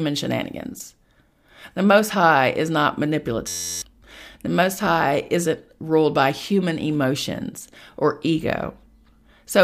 human shenanigans. The Most High is not manipulative. The Most High isn't ruled by human emotions or ego. So